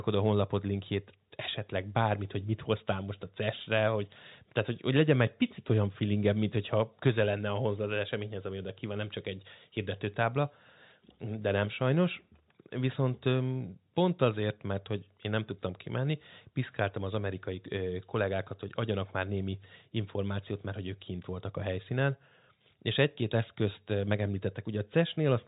a honlapod linkjét, esetleg bármit, hogy mit hoztál most a CES-re, hogy, tehát hogy, hogy legyen egy picit olyan feelingem, mint hogyha közel lenne ahhoz az eseményhez, ami oda ki van, nem csak egy hirdetőtábla, de nem sajnos. Viszont pont azért, mert hogy én nem tudtam kimenni, piszkáltam az amerikai kollégákat, hogy adjanak már némi információt, mert hogy ők kint voltak a helyszínen, és egy-két eszközt megemlítettek. Ugye a CES-nél azt